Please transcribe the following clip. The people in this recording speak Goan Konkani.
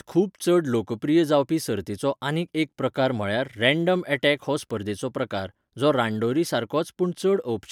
खूब चड लोकप्रिय जावपी सर्तीचो आनीक एक प्रकार म्हळ्यार रॅंडम ऍटॅक हो स्पर्धेचो प्रकार, जो रांडोरी सारकोच पूण चड